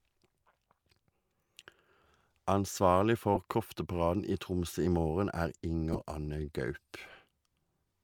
Ansvarlig for kofteparaden i Tromsø i morgen er Inger Anne Gaup.